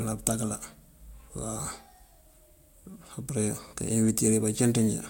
ná bëtakala waw. Apare kewitir bancinţ njí